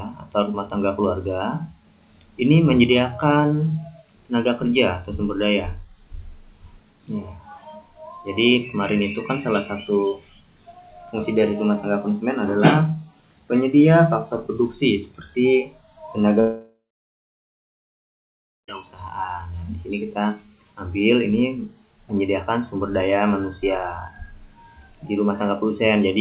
atau rumah tangga keluarga ini menyediakan tenaga kerja atau sumber daya. Ya. Jadi kemarin itu kan salah satu fungsi dari rumah tangga konsumen adalah penyedia faktor produksi seperti tenaga kewirausahaan sini kita ambil ini menyediakan sumber daya manusia di rumah tangga perusahaan.